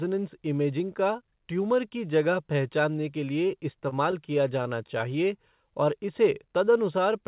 resonance imaging का tumour की जगह पहचानने के लिए इस्तेमाल किया जाना चाहिए और इसे तदानुसार